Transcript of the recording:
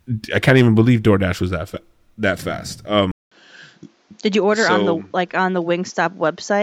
I can't even believe DoorDash was that fa- that fast. Um, did you order so, on the like on the Wingstop website?